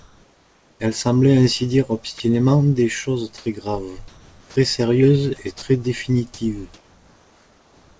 Elle semblait ainsi dire obstinément des choses très graves, très sérieuses et très définitives.